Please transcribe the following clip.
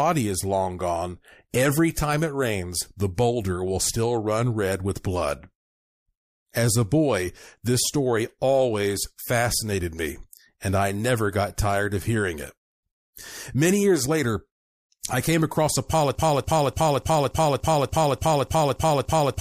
body is long gone, every time it rains, the boulder will still run red with blood. As a boy, this story always fascinated me, and I never got tired of hearing it. Many years later, I came across a politician